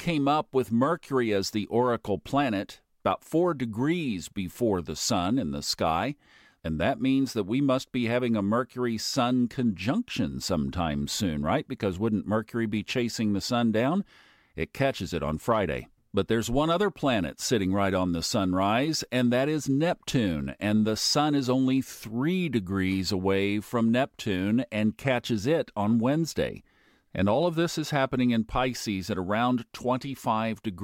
came up with Mercury as the oracle planet about four degrees before the sun in the sky, and that means that we must be having a Mercury sun conjunction sometime soon, right? Because wouldn't Mercury be chasing the sun down? It catches it on Friday. But there's one other planet sitting right on the sunrise, and that is Neptune. And the sun is only three degrees away from Neptune and catches it on Wednesday. And all of this is happening in Pisces at around 25